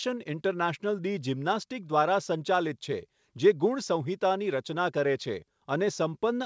international દી Gymnastic દ્વારા સંચાલિત છે, જે ગુણ સંહિતાની રચના કરે છે અને સંપન્ન